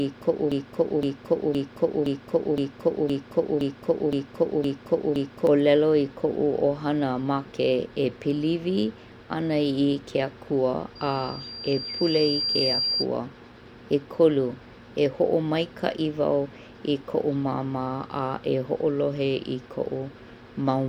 ʻōlelo i koʻu ʻohana make e piliwi ana i ke Akua a e pule i ke Akua ʻEkolu, e hoʻomaikaʻi wau i koʻu Māmā a e hoʻolohe i koʻu mau